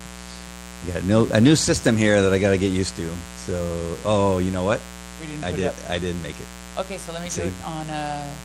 I got a new, a new system here that I got to get used to. So, oh, you know what? We didn't. I did. I didn't make it. Okay, so let me Same. do it on a uh,